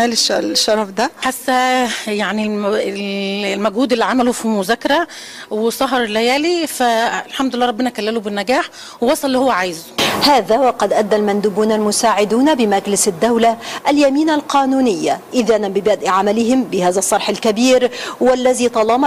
الشرف ده حاسه يعني المجهود اللي عمله في مذاكره وسهر الليالي فالحمد لله ربنا كلله بالنجاح ووصل اللي هو عايزه هذا وقد ادى المندوبون المساعدون بمجلس الدوله اليمين القانونيه اذانا ببدء عملهم بهذا الصرح الكبير والذي طالما